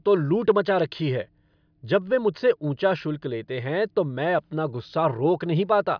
तो लूट मचा रखी हैं। जब वे मुझसे ऊंचा शुल्क लेते हैं तो मैं अपना गुस्सा रोक नहीं पाता।